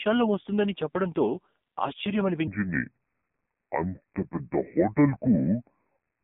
నిమిషాల్లో వస్తుందని చెప్పడంతో ఆశ్చర్యమనిపించింది. అంత పెద్ద హోటల్కు